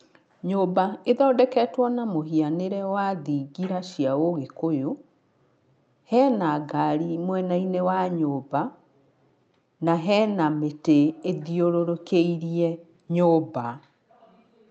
Nyũmba ĩthondeketwo na mũhianĩre wa thingira cia ũgĩkũyũ, hena ngari mwena-inĩ wa nyũmba, na hena mĩtĩ ĩthiũrũrũkĩirie nyũmba.